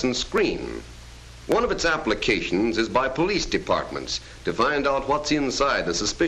screen one of its applications is by police departments to find out what's inside the suspicious